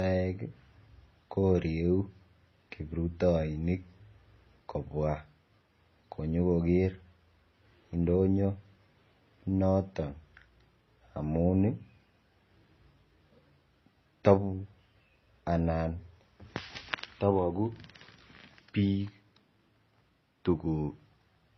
koreu kiprutoinik kobwa konyokoger indonyo noton amun iih tobu anan toboku bik tukuk